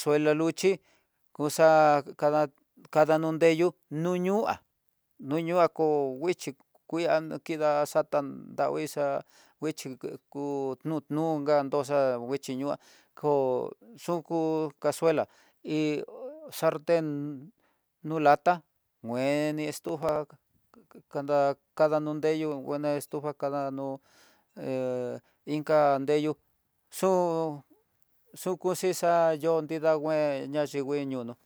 casuela nriuchí, xa'á kadanru nreyu nu ñuá no ñua ko nguixhi kuian xatan ndanguixa'á nguixhi ku niun niunga doxa nguixhi ñoa kó chunku casuela iin salten nu lata ngue estufa cada no nreyu buena estufa kadano he inka nreyu xu kuxi kixa kidan ngue ña yingui ñonó.